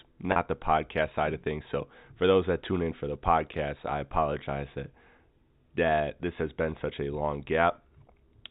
not the podcast side of things. So for those that tune in for the podcast, I apologize that that this has been such a long gap.